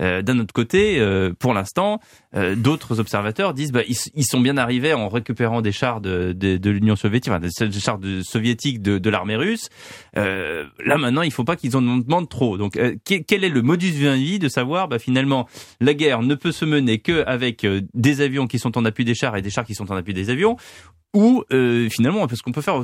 Euh, d'un autre côté, euh, pour l'instant, d'autres observateurs disent bah, ils, sont bien arrivés en récupérant des chars de, l'Union soviétique, enfin, des chars soviétiques de, l'armée russe. là maintenant, il ne faut pas qu'ils en demandent trop. Donc, quel est le modus vivendi de savoir bah, finalement la guerre ne peut se mener qu'avec des avions qui sont en appui des chars et des chars qui sont en appui des avions ou finalement, parce qu'on peut faire